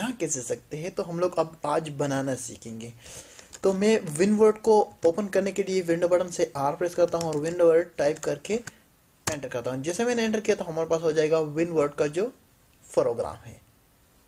कैसे सकते हैं तो हम लोग अब आज बनाना सीखेंगे तो मैं विनवर्ड को ओपन करने के लिए विंडो बटन से आर प्रेस करता हूँ और विनवर्ड टाइप करके एंटर करता हूँ जैसे मैंने एंटर किया तो हमारे पास हो जाएगा विनवर्ड का जो प्रोग्राम है